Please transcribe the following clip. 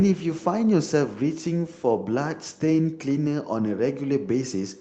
if you find yourself reaching for bloodstain cleaner on a regular basis